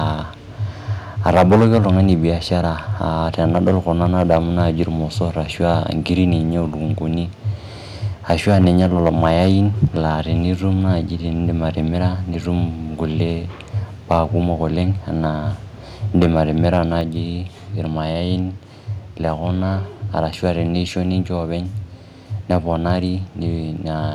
ataboloki oltungani biashara. Tenadol kuna nadamu naji irmosor ashuaa inkiri ninye olukunguni ashuaa ninye lelo mayai laa tenitum ninye nidim atimira , nitum nkulie baa kumok oleng, anaa indim atimira naji irmayain lekuna arashu teneisho ninche openy neponari ,